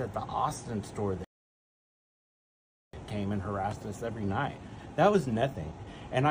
at the Austin store that came and harassed us every night. That was nothing. And